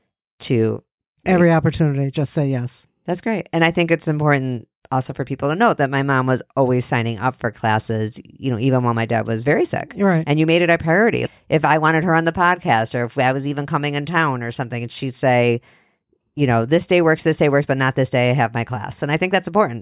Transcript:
to every opportunity, just say yes. That's great. And I think it's important also for people to note that my mom was always signing up for classes, you know, even while my dad was very sick. Right. And you made it a priority. If I wanted her on the podcast or if I was even coming in town or something, and she'd say, you know, this day works, this day works, but not this day. I have my class. And I think that's important